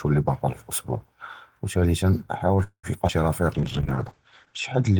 תּוֹלִי בָּטַל פִי שּׁוּבָּע, תִּלְתִּיָּאן חַאֻל תַּלְקָא שִי רְפִיק לְרִיּוּדָה שִי חַד